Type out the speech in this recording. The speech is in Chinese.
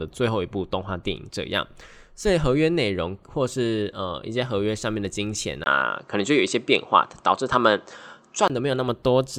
的最后一部动画电影这样，所以合约内容或是呃一些合约上面的金钱啊，可能就有一些变化，导致他们赚的没有那么多之